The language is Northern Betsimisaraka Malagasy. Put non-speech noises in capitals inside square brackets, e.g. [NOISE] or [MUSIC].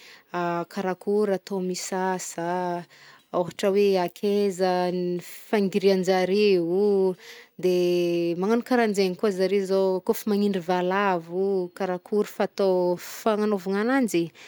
karakory atao misasa, ôhatra hoe ankeza ny fangirianjareo, [HESITATION] magnano karanjaigny koa zare zao kôf manindry valavo, karakory fatao- fananovagnananjy e.